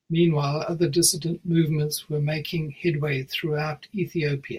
Meanwhile, other dissident movements were making headway throughout Ethiopia.